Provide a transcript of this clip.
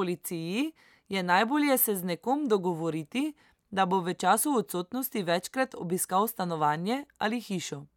policiji, je najbolje se z nekom dogovoriti, da bo v času odsotnosti večkrat obiskal stanovanje ali hišo.